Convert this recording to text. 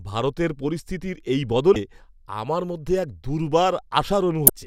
ভারতের পরিস্থিতির এই বদলে আমার মধ্যে এক দুর্বার আশার অনুভূতি হচ্ছে।